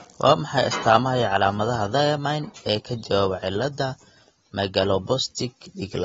Waa maxay astamaha iyo calaamadaha thiamine ee ka jawaaba cilada megaloblastic diig